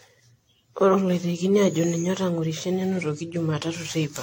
Ore oloitekini aajo ninye otang'orishie nenotoku jumatatu teipa.